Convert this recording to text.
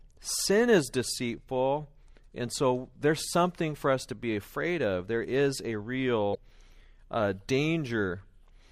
sin is deceitful, and so there's something for us to be afraid of. There is a real uh, danger